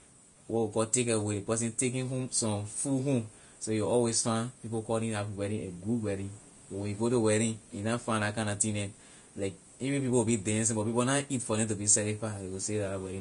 what we call takeaway ley person taking home some food home so you always find people calling la wedding a good wedding but when you go to wedding you na find la kind na thing neh like even people will be dancing but peope na eat for neh to be satisfy ley will say la wedding